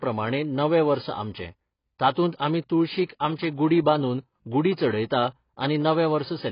प्रमाणें नवें वर्स आमचे तातूंत आमी तुळशीक आमचे गुढी बादूंन गुढी चडयता आनी नवें वर्स